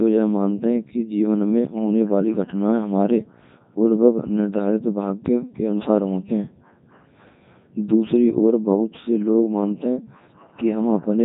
jo yah mante hain ki jivan mein hone wali ghatnayen hamare purvak nirdharit bhagya ke anusar hote hain. Dusri aur bahut se log mante hain ki ham apne